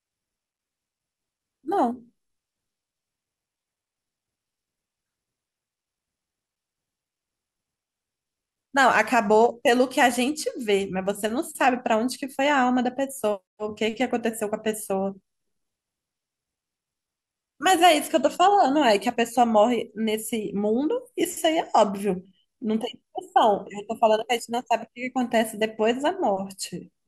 Não. Não, acabou pelo que a gente vê, mas você não sabe para onde que foi a alma da pessoa, o que que aconteceu com a pessoa. Mas é isso que eu tô falando, é que a pessoa morre nesse mundo, isso aí é óbvio. Não tem discussão. Eu tô falando que a gente não sabe o que acontece depois da morte.